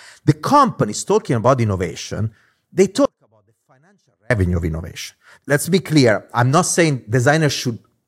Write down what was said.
The companies talking about innovation, they talk revenue of innovation let's be clear. I'm not saying designers should